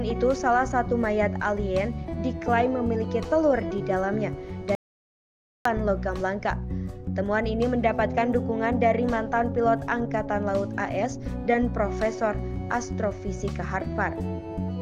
itu, salah satu mayat alien diklaim memiliki telur di dalamnya dan implan logam langka. Temuan ini mendapatkan dukungan dari mantan pilot Angkatan Laut AS dan Profesor Astrofisika Harvard.